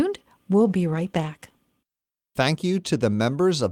we'll be right back. Thank you to the members of